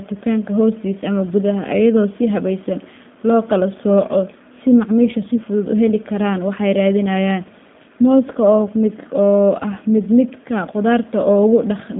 dukaanka hortiisa ama gudaha, iyadoo si habaysan loo kala sooco si macaamiishu si fudud u heli karaan waxa ay raadinayaan. Mooska oo ah mid ka mid ah khudaarta ugu dhaq-dhaqaaqa